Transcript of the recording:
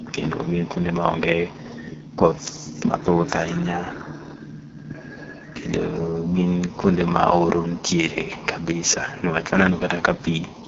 kendo gin kuonde ma onge koth mathoth ahinya. Kendo gin kuonde ma oro nitie kabisa, niwach waneno kata ka pi